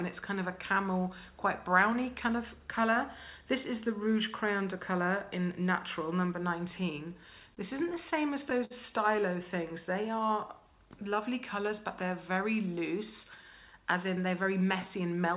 it's kind of a camel, quite browny kind of colour. This is the Rouge Crayon de Colour in Natural, number 19. This isn't the same as those stylo things. They are lovely colours, but they're very loose as in they're very messy and